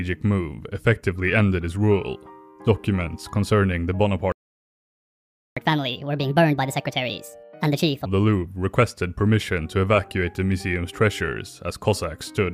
move effectively ended his rule. Documents concerning the Bonaparte family were being burned by the secretaries, and the chief of the Louvre requested permission to evacuate the museum's treasures as Cossacks stood